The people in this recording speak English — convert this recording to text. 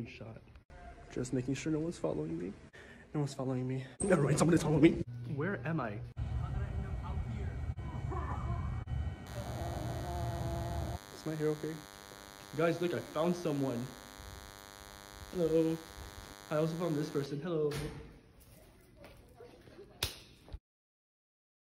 shot. Just making sure no one's following me. No one's following me. Never mind, somebody's following me. Where am I? Is my hair okay? Guys, look, I found someone. Hello. I also found this person. Hello.